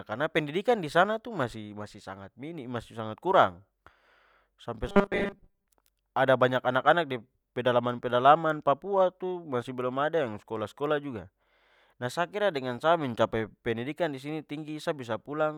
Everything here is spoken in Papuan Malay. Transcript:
Karna pendidikan disana tu masih sangat minim, masih kurang sampe-sampe ada banyak anak-anak di pedalaman-pedalaman papua tu masih belum ada yang sekolah-sekolah juga. Nah sa kira dengan sa mencapai pendidikan disini tinggi, sa bisa pulang